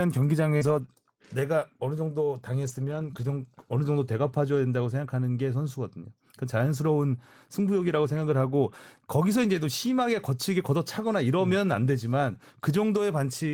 경기장에서 내가 어느 정도 당했으면 그 정도 어느 정도 대갚아줘야 된다고 생각하는 게 선수거든요. 그 자연스러운 승부욕이라고 생각을 하고 거기서 이제 또 심하게 거칠게 걷어차거나 이러면 안 되지만 그 정도의